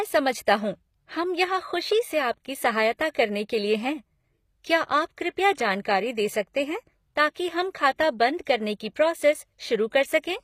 समझता हूँ। हम यहाँ खुशी से आपकी सहायता करने के लिए हैं। क्या आप कृपया जानकारी दे सकते हैं ताकि हम खाता बंद करने की प्रोसेस शुरू कर सकें?